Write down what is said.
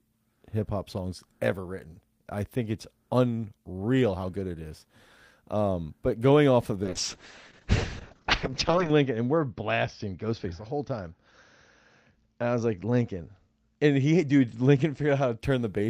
hip hop songs ever written. I think it's unreal how good it is. Um, but going off of this, I'm telling Lincoln, and we're blasting Ghostface the whole time. And I was like, Lincoln. And he, dude, Lincoln figured out how to turn the bass